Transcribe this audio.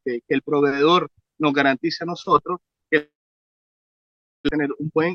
este, que el proveedor nos garantice a nosotros que tener un buen